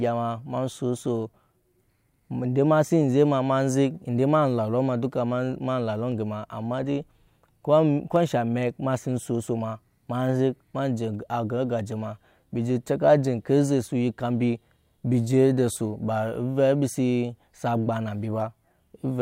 gya ma-ma soso do mase zek ma-ma zek ede ma lalo ma doka mai ma lalo ge ma ama de ko-ko esha emɛk mase soso ma-ma zek ma je eke agaje ma bi-bi je de su bave bise sa kpana bi ba ove